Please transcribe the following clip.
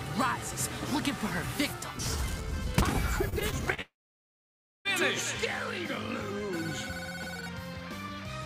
rises, looking for her victims. How could this be? finished! Too scary to